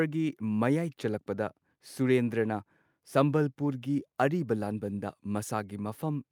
ꯃꯌꯥꯏ ꯆꯜꯂꯛꯄꯗ ꯁꯨꯔꯦꯟꯗ꯭ꯔꯅ ꯁꯝꯕꯜꯄꯨꯔꯒꯤ ꯑꯔꯤꯕ ꯂꯥꯟꯕꯟꯗ ꯃꯁꯥꯒꯤ ꯃꯐꯝ